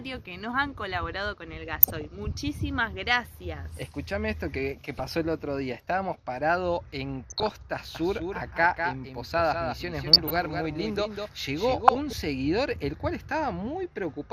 que nos han colaborado con el gasoil. Muchísimas gracias. Escúchame esto que, que pasó el otro día. Estábamos parados en Costa Sur, acá en Posadas Misiones, un lugar muy lindo. Llegó un seguidor, el cual estaba muy preocupado